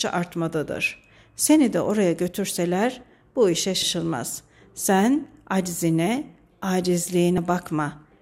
artmadadır. Seni de oraya götürseler bu işe şaşılmaz. Sen acizine, acizliğine bakma,